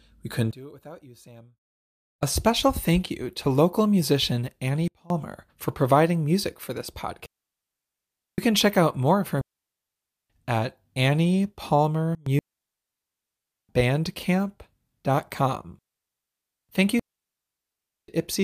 We couldn't do it without you, Sam. A special thank you to local musician Annie Palmer for providing music for this podcast. can check out more of her at anniepalmermusic.bandcamp.com. Thank you Ypsi